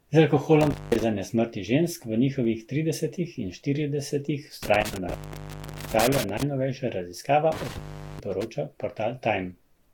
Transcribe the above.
Z alkoholom povezane smrti žensk v njihovih tridesetih in štiridesetih najnovejša raziskava, poroča portal Time.